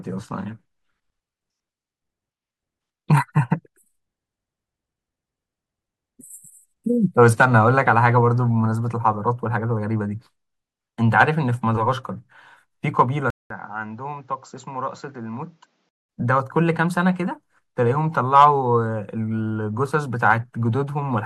اصلا يعني طب استنى اقول لك على حاجه برضو بمناسبه الحضارات والحاجات الغريبه دي انت عارف ان في مدغشقر في قبيله كده عندهم طقس اسمه رقصه الموت دوت كل كام سنه كده تلاقيهم طلعوا آه، الجثث بتاعت جدودهم